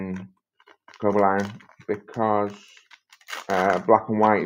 and Cobalion because uh, Black and White